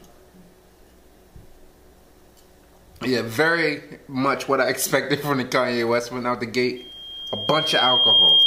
Yeah, very much what I expected from the Kanye West one out the gate. A bunch of alcohol.